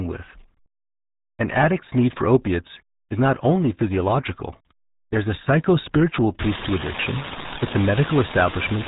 with. An addict's need for opiates is not only physiological, there's a psycho spiritual piece to addiction that the medical establishment